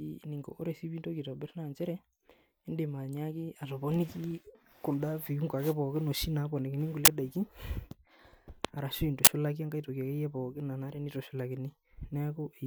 ninko ore sii pintoki aitobirr nanchere indim anyaaki atoponiki kunda viungo ake pookin oshi naponikini inkulie daiki arashu intushulaki enkae toki akeyie pookin nanare nitushulakini neeku